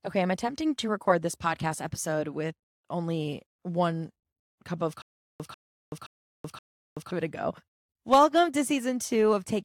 Okay, I'm attempting to record this podcast episode with only one cup of give it a go. Welcome to season two of Take